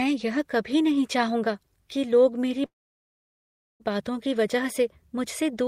यह कभी नहीं चाहूँगा कि लोग मेरी बातों की वजह से मुझसे